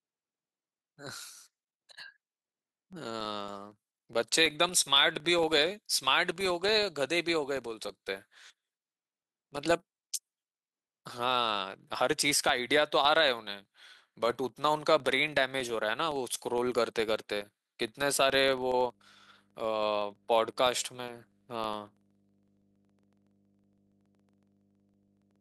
अ, बच्चे एकदम स्मार्ट भी हो गए स्मार्ट भी हो गए गधे भी हो गए बोल सकते हैं मतलब हाँ हर चीज का आइडिया तो आ रहा है उन्हें बट उतना उनका ब्रेन डैमेज हो रहा है ना वो स्क्रॉल करते करते कितने सारे वो पॉडकास्ट में हाँ